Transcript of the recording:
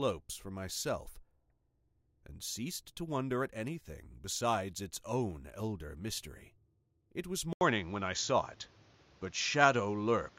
slopes for myself, and ceased to wonder at anything besides its own elder mystery. It was morning when I saw it, but shadow lurked